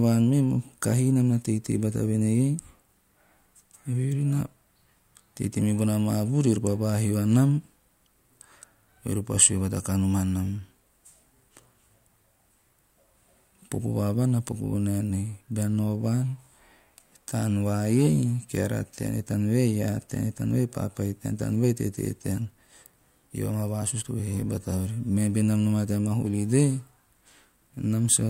vaan me, kahi nam na teitei bata voen ei ei, eori he na tei pete mibona maa vuri eori pa vaa hio anam, eori a sue bata kanom anam, a popo va vaan na paku vonaen ei. Bean nao vaan, e taan vai ei, e keara tean, e taan vai e iaa tean, e taan vai e papai tean, e taan vai e tetee tean. Ei amaa vasusu to hee bata ori. Me be nam nomaa tea 'holiday', nam sa